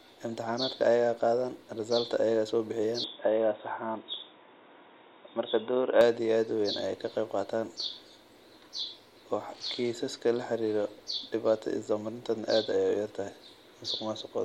imtixaanka ayaga ayaa qaadan ayaga ayaa saxaan kiiska ku sabsan is daba marinta aad ayeey uyar tahay masuqmasuqooda.